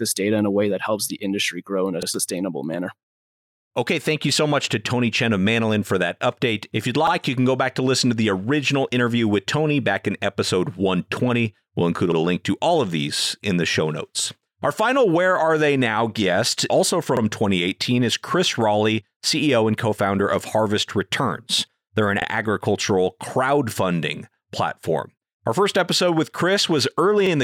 this data in a way that helps the industry grow in a sustainable manner. Okay, thank you so much to Tony Chen of Manolin for that update. If you'd like, you can go back to listen to the original interview with Tony back in episode 120. We'll include a link to all of these in the show notes. Our final Where Are They Now guest, also from 2018, is Chris Rawley, CEO and co founder of Harvest Returns. They're an agricultural crowdfunding platform. Our first episode with Chris was early in the